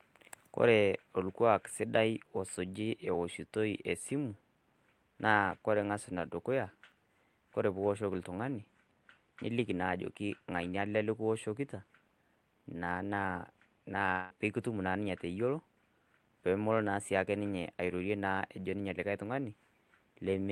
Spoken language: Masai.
Ore olkuak sidai osuji eoshitoi esimu naa, naa kore ing'as ene dukuya, ore pee ioshoki oltung'ani, niliki naa ajoki ng'ania ele lekioshokita, naa pee kitum naa ninye atayiolou, peemelo naa ninye sii ake airorie ejoito likai tung'ani,